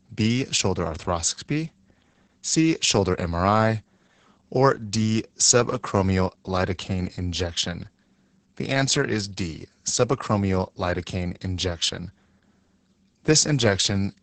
B, shoulder arthroscopy, C, shoulder MRI, or D, subacromial lidocaine injection? The answer is D, subacromial lidocaine injection. This injection